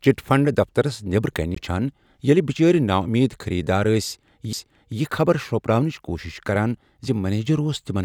چٹ fund دفترس نیبرٕ کنیہ وٕچھان ییٚلہ بچٲرۍ نامید خریدار ٲسۍ یہ خبر شروٚپراونٕچ کوٗشش کران ز منیجر اوس تمن